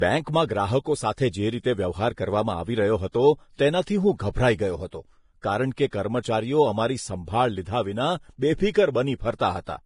બેંકમાં ગ્રાહકો સાથે જે રીતે વ્યવહાર કરવામાં આવી રહ્યો હતો તેનાથી હું ગભરાઇ ગયો હતો કારણ કે કર્મચારીઓ અમારી સંભાળ લીધા વિના બેફીકર બની ફરતા હતા.